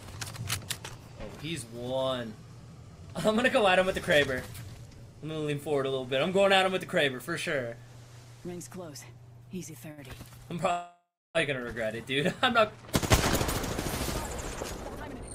he's one. I'm gonna go at him with the Kraber. I'm gonna lean forward a little bit. I'm going at him with the Kraber for sure. Rings close. Easy 30. I'm probably gonna regret it, dude. I'm not.